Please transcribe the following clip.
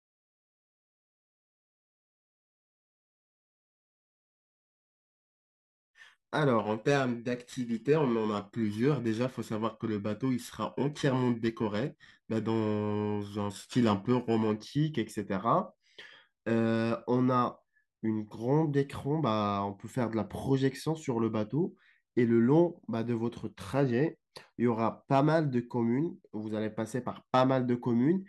Alors, en termes d'activités, on en a plusieurs. Déjà, il faut savoir que le bateau, il sera entièrement décoré bah, dans un style un peu romantique, etc. Euh, on a une grande écran, bah, on peut faire de la projection sur le bateau. Et le long bah, de votre trajet, il y aura pas mal de communes. Vous allez passer par pas mal de communes.